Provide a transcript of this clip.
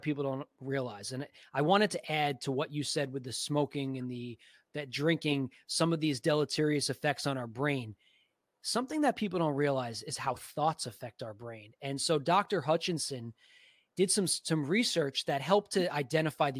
people don't realize and i wanted to add to what you said with the smoking and the that drinking some of these deleterious effects on our brain something that people don't realize is how thoughts affect our brain and so dr hutchinson did some some research that helped to identify